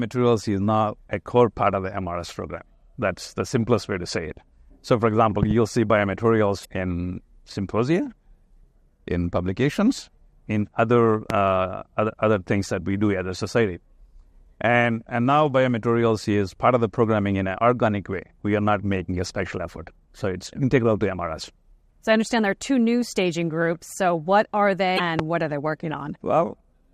biomaterials is now a core part of the MRS program. That's the simplest way to say it. So, for example, you'll see biomaterials in symposia, in publications, in other, uh, other, other things that we do as a society. And, and now biomaterials is part of the programming in an organic way. We are not making a special effort. So it's integral to MRS. So I understand there are two new staging groups. So what are they and what are they working on? Well,